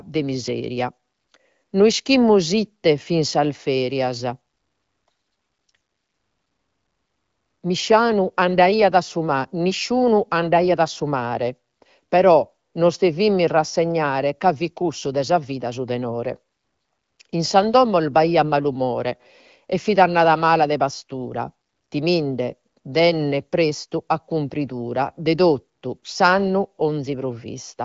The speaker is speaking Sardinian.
de miseria. No ischimus ite fin sas ferias andaiat nisciunu andaiat a su mare, però nos devimus rassegnare ca fit cussu de sa vida su tenore. In sas domos b'aiat malumore e fit annada mala de pastura, timinde de prestu a cumpridura de totu s'annu 'onzi provvista.